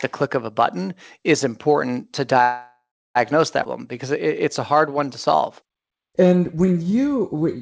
the click of a button, is important to diagnose that problem because it's a hard one to solve. And when you,